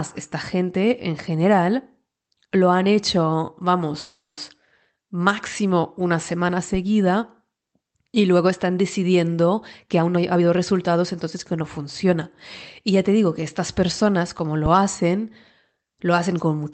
esta gente en general lo han hecho, vamos, máximo una semana seguida y luego están decidiendo que aún no ha habido resultados, entonces que no funciona. Y ya te digo que estas personas, como lo hacen, lo hacen con